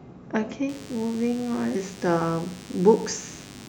okay moving on is the books